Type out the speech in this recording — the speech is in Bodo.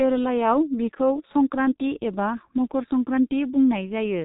केरलायाव, बिखौ संक्रान्ति एबा मकर संक्रान्ति बुंनाय जायो।